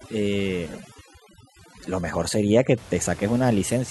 eh, lo mejor sería que te saques una licencia